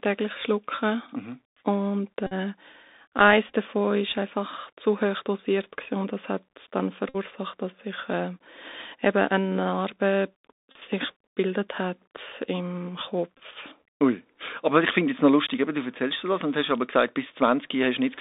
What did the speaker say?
täglich schlucken mhm. und äh, eins davon war einfach zu hoch dosiert und das hat dann verursacht, dass sich äh, eben eine Narbe sich gebildet hat im Kopf. Ui. Aber ich finde es noch lustig, du erzählst das und hast aber gesagt, bis 20 hast du nicht das